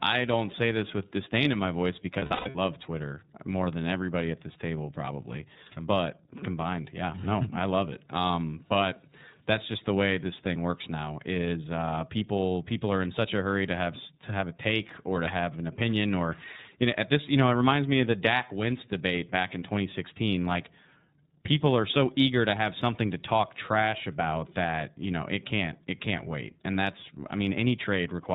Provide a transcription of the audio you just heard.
I don't say this with disdain in my voice because I love Twitter more than everybody at this table probably. But combined, yeah, no, I love it. Um, but that's just the way this thing works now. Is uh, people people are in such a hurry to have to have a take or to have an opinion or you know at this you know it reminds me of the Dak Wentz debate back in 2016, like people are so eager to have something to talk trash about that you know it can't it can't wait and that's i mean any trade